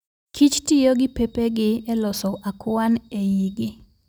Kich tiyo gi pepegi e loso akwan e igi